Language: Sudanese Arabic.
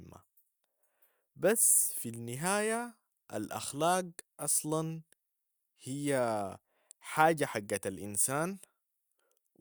بس في النهاية الأخلاق أصلاً هي حاجة حق الإنسان